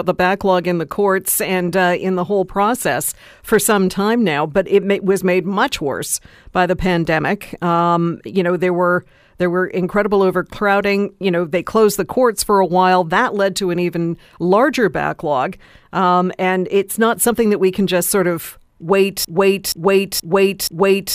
the backlog in the courts and uh, in the whole process for some time now, but it ma- was made much worse by the pandemic. Um, you know, there were there were incredible overcrowding. You know, they closed the courts for a while. That led to an even larger backlog. Um, and it's not something that we can just sort of wait